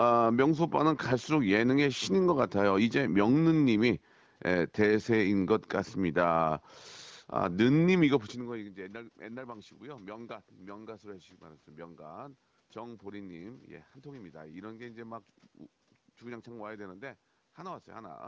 아, 명수 오빠는 갈수록 예능의 신인 것 같아요. 이제 명느님이 예, 대세인 것 같습니다. 아, 는님 이거 붙이는 거 이제 옛날, 옛날 방식이고요. 명갓, 명갓으로 해주시기 바랍니다. 명갓. 정보리님, 예, 한 통입니다. 이런 게 이제 막 주, 구장창 와야 되는데, 하나 왔어요, 하나.